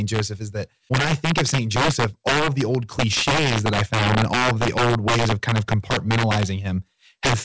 Joseph is that when I think of Saint Joseph, all of the old cliches that I found and all of the old ways of kind of compartmentalizing him have